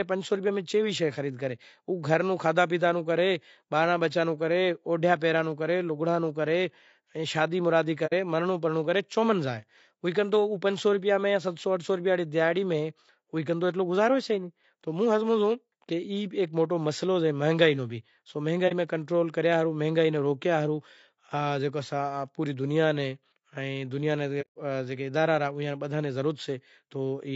زائے۔ مانڑاں نو کھادہو پیتو لگڑا مرنڑو پرنڑو شادی مرادی نو خرچ پورو ئی نتھی تھاتو۔ کہ ای بھی موٹو مسئلو سے کہ مہونگئی نوں کنٹرول کریاں ہاروں ایئے ناں روکیا ہاروں پوری دنیا نی ضرورت سے کہ ای